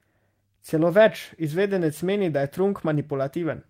Celo več, izvedenec meni, da je Trunk manipulativen.